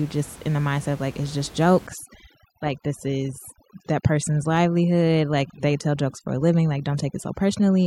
just in the mindset of like it's just jokes? Like this is that person's livelihood. Like yeah. they tell jokes for a living. Like don't take it so personally.